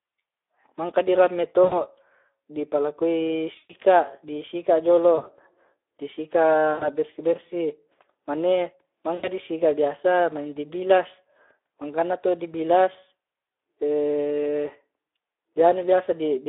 mangka di ramme to di palakoi sika', di sika' jolo di sika' bersih bersih, mane mangka disika biasa mane di bilas. mangkanna to di bilas di anu biasa